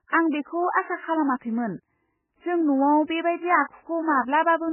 आं बेखौ आसा खालामाखैमोन। जों न'आव बेबायदि आखुखौ माब्लाबाबो